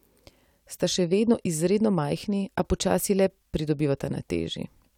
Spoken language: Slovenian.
Sta še vedno izredno majhni, a počasi le pridobivata na teži.